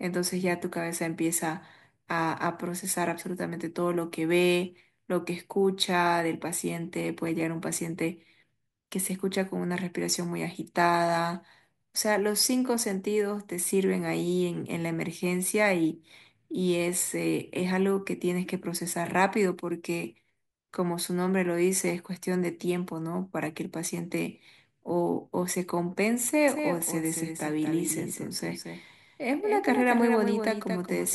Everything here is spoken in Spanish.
entonces ya tu cabeza empieza a, a procesar absolutamente todo lo que ve, lo que escucha del paciente. Puede llegar un paciente que se escucha con una respiración muy agitada. O sea, los cinco sentidos te sirven ahí en, en la emergencia y, y es, eh, es algo que tienes que procesar rápido porque, como su nombre lo dice, es cuestión de tiempo, ¿no? Para que el paciente o, o se compense o se desestabilice. Entonces, es una carrera muy bonita, como te